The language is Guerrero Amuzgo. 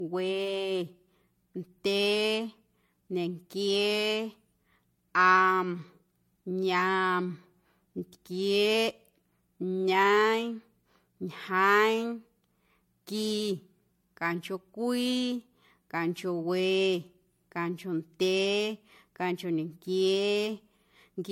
we, ndyee, ñenquiee, ꞌom, yom, ntquieeꞌ, ñeeⁿ, ñjeeⁿ, qui, canchoꞌcwii, canchoꞌwe, canchoꞌndyee, canchoꞌ ñenquiee,